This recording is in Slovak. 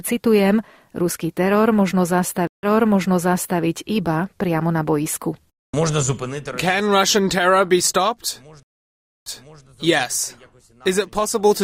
citujem, ruský teror možno zastaviť iba priamo na boisku. Can Russian terror be stopped? Yes. Is it possible to